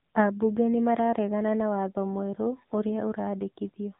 Ambunge nĩ mararegana na watho mwerũ ũrĩa ũrandĩkithio